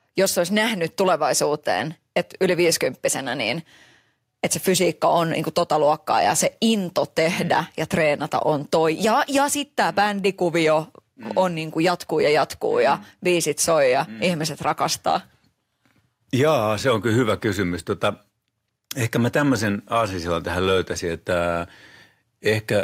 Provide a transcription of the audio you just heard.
jos se olisi nähnyt tulevaisuuteen, että yli viisikymppisenä niin – että se fysiikka on niin kuin tota luokkaa ja se into tehdä mm. ja treenata on toi. Ja, ja sitten tämä bändikuvio mm. on niin kuin jatkuu ja jatkuu ja mm. soi ja mm. ihmiset rakastaa. joo se on kyllä hyvä kysymys. Tota, ehkä mä tämmöisen aasisillan tähän löytäisin, että ehkä